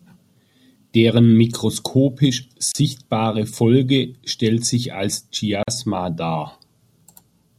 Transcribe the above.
Deren mikroskopisch sichtbare Folge stellt sich als Chiasma dar.